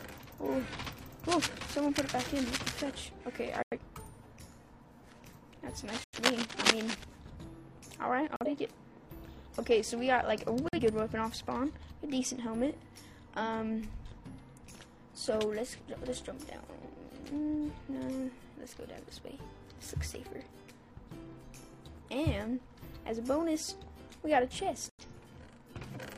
Oh Oh, someone put it back in with the fetch. Okay, I... That's nice me. I mean, alright, I'll take it. Okay, so we got, like, a way good weapon off spawn. A decent helmet. Um, so let's, let's jump down. Mm, no, let's go down this way. This looks safer. And, as a bonus, we got a chest.